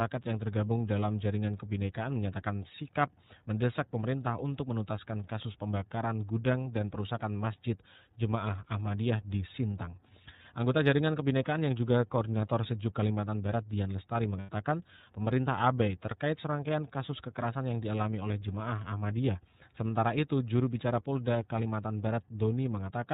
masyarakat yang tergabung dalam jaringan kebinekaan menyatakan sikap mendesak pemerintah untuk menuntaskan kasus pembakaran gudang dan perusakan masjid Jemaah Ahmadiyah di Sintang. Anggota Jaringan Kebinekaan yang juga Koordinator Sejuk Kalimantan Barat Dian Lestari mengatakan pemerintah abai terkait serangkaian kasus kekerasan yang dialami oleh jemaah Ahmadiyah. Sementara itu, juru bicara Polda Kalimantan Barat Doni mengatakan